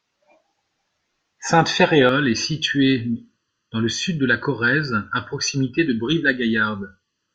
Sainte-Féréole est situé dans le sud de la Corrèze à proximité de Brive-La-Gaillarde.